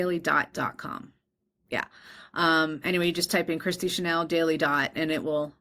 Daily com. Yeah. Um, anyway, you just type in Christi Chanelle daily dot and it will